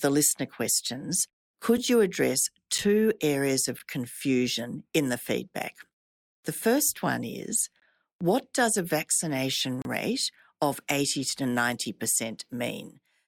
the listener questions, could you address two areas of confusion in the feedback? The first one is what does a vaccination rate of 80 to 90% mean?